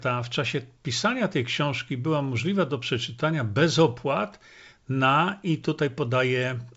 ta w czasie pisania tej książki była możliwa do przeczytania bez opłat na i tutaj podaję